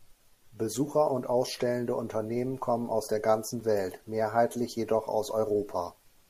Besucher und ausstellende Unternehmen kommen aus der ganzen Welt, mehrheitlich jedoch aus Europa.